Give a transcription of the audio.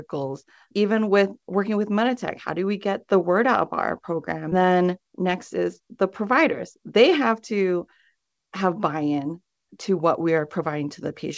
articles, even with working with Meditech. How do we get the word out about our program? then next is the providers. They have to have buy in to what we are providing to the patient